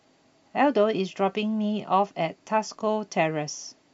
Adolf is dropping me off at Tosca Terrace